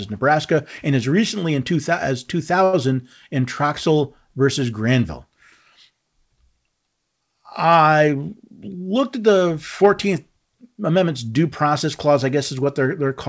Nebraska and as recently in 2000, as 2000 in Troxel versus Granville. I looked at the 14th Amendment's due process clause, I guess is what they're, they're